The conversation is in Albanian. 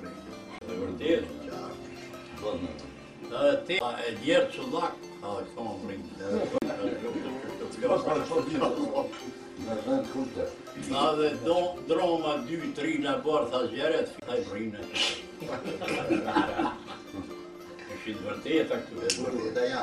dhe vërtit? Tha dhe ti e djerë që lakë, tha, e këto më mërinja. Në rëndë Tha dhe do droma dy, tri në bërë, tha zjerët tha e mërinja. Kërë. Kërë. Kërë. Kërë. Kërë. Kërë. Kërë. Kërë. Kërë. Kërë. Kërë. Kërë. Kërë.